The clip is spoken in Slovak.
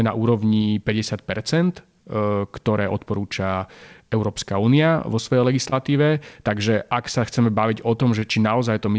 na úrovni 50 E, ktoré odporúča Európska únia vo svojej legislatíve. Takže ak sa chceme baviť o tom, že či naozaj to